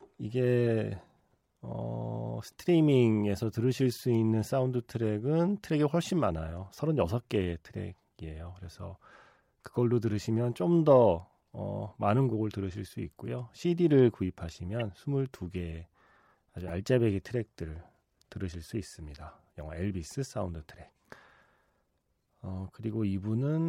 이게 어, 스트리밍에서 들으실 수 있는 사운드 트랙은 트랙이 훨씬 많아요. 36개의 트랙이에요. 그래서 그걸로 들으시면 좀더 어, 많은 곡을 들으실 수 있고요. CD를 구입하시면 22개의 아주 알짜배기 트랙들 들으실 수 있습니다. 영화 엘비스 사운드 트랙. 어, 그리고 이분은